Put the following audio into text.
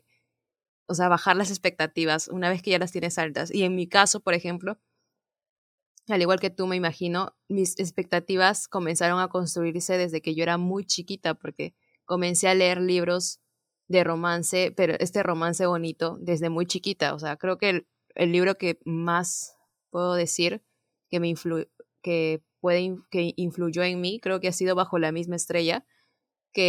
o sea, bajar las expectativas una vez que ya las tienes altas. Y en mi caso, por ejemplo, al igual que tú me imagino, mis expectativas comenzaron a construirse desde que yo era muy chiquita, porque comencé a leer libros de romance, pero este romance bonito desde muy chiquita. O sea, creo que el, libro que más puedo decir que me que puede que influyó en mí, creo que ha sido Bajo la misma estrella,